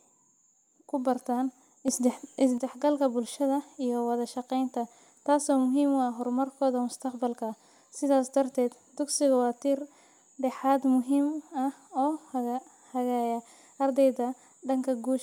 ku bartaan is-dhexgalka bulsho iyo wada-shaqeynta, taasoo muhiim u ah horumarkooda mustaqbalka. Sidaas darteed, dugsigu waa tiir-dhexaad muhiim ah oo hagaya ardayga dhanka guusha